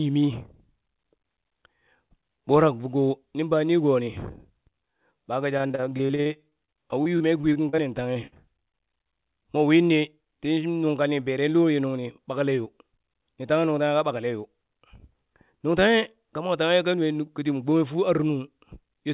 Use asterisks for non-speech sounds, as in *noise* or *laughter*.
yimi, ɓurak vuko nin ba nigo *noise* ni ɓaka jan gele a wi yu mee gwi kuŋ kani tanghe mowini ti shm nungka nin bere loye nunghi ɓakale yo ni tanghe nuŋ tanghe ka ɓakaleyo *noise* nuŋ tanghe. ka mwa tanghe *unintelligible* katin gbome fu arnung ye